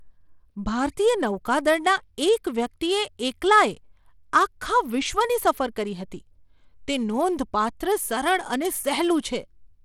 ભારતીય નૌકાદળના એક વ્યક્તિએ એકલાએ આખા વિશ્વની સફર કરી હતી. તે નોંધપાત્ર, સરળ અને સહેલું છે!